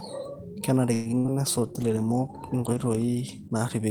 kenarikino nesuj ilairemok inkoitoi naarripieki